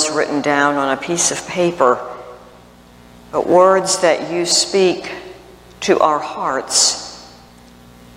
written down on a piece of paper, but words that you speak to our hearts,